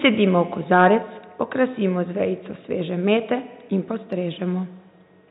Precedimo v kozarec, okrasimo z vejico sveže mete in postrežemo.